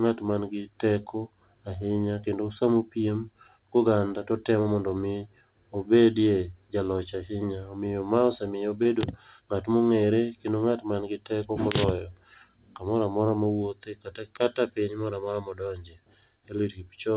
ng'at man gi teko ahinya kendo samo piem go ganda totemo mondo mi obedie jaloch ahinya. Kendo ma osemiye obedo ng'at mong'ere kendo ng'at man gi teko moloyo kamoramora mowuothe kata piny moramora modonje. Eliud Kipchoge